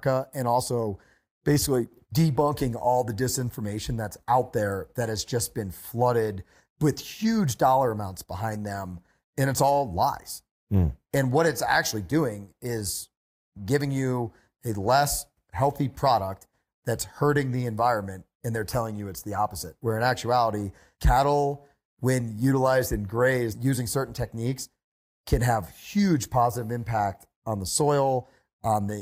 and also basically debunking all the disinformation that's out there that has just been flooded with huge dollar amounts behind them. And it's all lies. Mm. And what it's actually doing is giving you a less healthy product that's hurting the environment. And they're telling you it's the opposite, where in actuality, cattle, when utilized and grazed using certain techniques, can have huge positive impact on the soil, on the